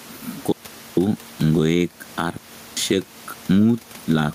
ngoek araweshek mut